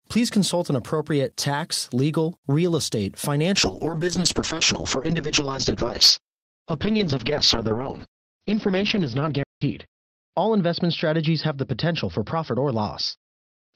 Please consult an appropriate tax, legal, real estate, financial, or business professional for individualized advice. Opinions of guests are their own. Information is not guaranteed. All investment strategies have the potential for profit or loss.